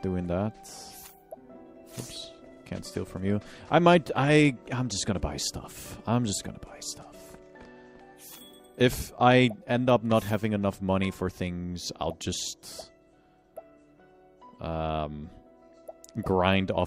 doing that. Oops, can't steal from you. I might, I, I'm just gonna buy stuff. I'm just gonna buy stuff. If I end up not having enough money for things, I'll just, um, grind off